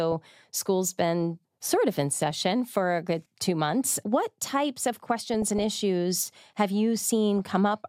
so school's been sort of in session for a good two months. What types of questions and issues have you seen come up